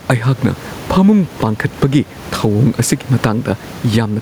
ꯑꯩꯍꯥꯛꯅ ꯐꯃꯨꯡ ꯄꯥꯟꯈꯠꯄꯒꯤ ꯊꯧꯋꯣꯡ ꯑꯁꯤꯒꯤ ꯃꯇꯥꯡꯗ ꯌꯥꯝꯅ